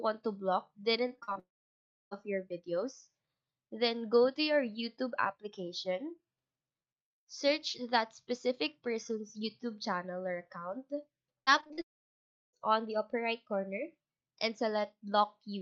want to block didn't comment of your videos, then go to your YouTube application, search that specific person's YouTube channel or account, tap the on the upper right corner, and select block